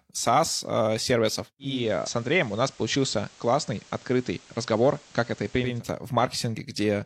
SaaS-сервисов. Э, и с Андреем у нас получился классный, открытый разговор, как это и принято в маркетинге, где